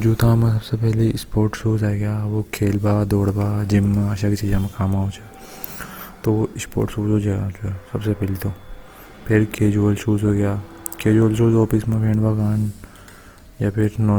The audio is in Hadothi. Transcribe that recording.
जूता में सबसे पहली स्पोर्ट शूज आगया खेलवा दौड़बा जीम में आशय की चीजा में काम आवे तो स्पोर्ट शूज हो जाएगा सबसे पहली तो केजूअल शूज ऑफिस में पर या फिर नॉर्मल